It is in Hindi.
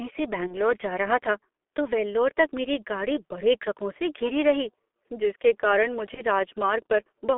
से बैंगलोर जा रहा था तो वेल्लोर तक मेरी गाड़ी बड़े ट्रकों से घिरी रही जिसके कारण मुझे राजमार्ग पर